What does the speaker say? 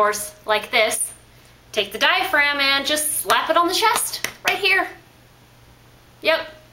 course, like this. Take the diaphragm and just slap it on the chest, right here. Yep,